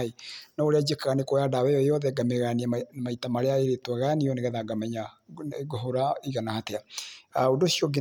No ũrĩa njĩkaga nĩkuoya ndawa ĩyo yothe ngamĩgayania maita marĩa ĩrĩtwo ĩgayanio nĩgetha ngamenya ngũhũra ĩigana-atĩa. Ũndũ ũcio ũngĩ